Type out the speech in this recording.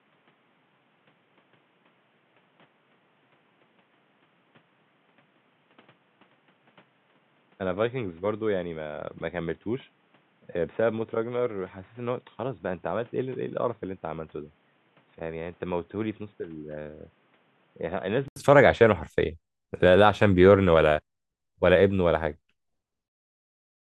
انا فايكنجز برضو يعني ما ما كملتوش آه، بسبب موت راجنر حسيت ان هو خلاص بقى انت عملت ايه ال- إيه القرف اللي انت عملته ده فاهم يعني انت موتهولي في نص ال... يعني الناس بتتفرج عشانه حرفيا لا لا عشان بيورن ولا ولا ابنه ولا حاجه